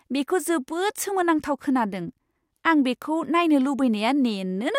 बेखौ जोबोद सोमोनांथाव खोनादों! आं बेखौ नायनो लुबैनाया नेनोनो